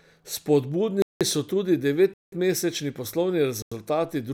Spodbudni so tudi devetmesečni poslovni rezultati